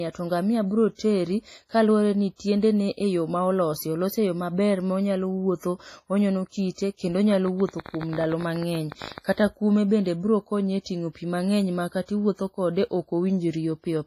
To ngamia biro teri kaluwore ni tiendene e yo ma olosi. Olose e yo maber monyalo wuotho onyono kite, kendo onyalo wuotho kuom ndalo mang'eny. Kata kuome bende biro konyi e ting'o pi mang'eny ma katiwuotho kode, okowinj riyo piyo